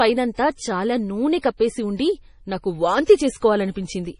పైనంతా చాలా నూనె కప్పేసి ఉండి నాకు వాంతి చేసుకోవాలనిపించింది.